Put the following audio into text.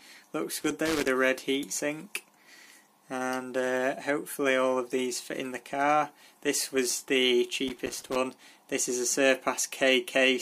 Looks good though with a red heatsink and uh, hopefully all of these fit in the car. This was the cheapest one. This is a Surpass KK